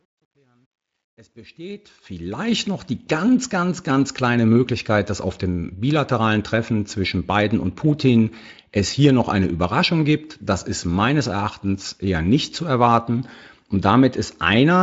zurückzukehren. Es besteht vielleicht noch die ganz, ganz, ganz kleine Möglichkeit, dass auf dem bilateralen Treffen zwischen Biden und Putin es hier noch eine Überraschung gibt. Das ist meines Erachtens eher nicht zu erwarten. Und damit ist einer